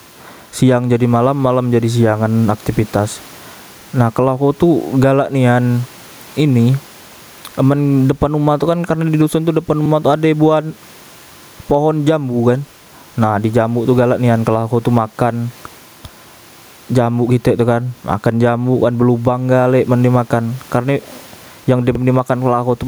siang jadi malam malam jadi siang kan aktipitas nah klaho tu galak nian ini amen depan uma tu kan karne depan uma tu ade buah pohon jambu kan nah di jambuk tu galak nian klaho tu makan jambuk kitek tu kan makan jambuk kan belubang galek men e makan karne men yang dem dimakan klaho tu